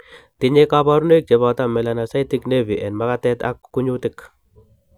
Tinye kabarunoik cheboto melanocytic nevi en magatet ak kunyutik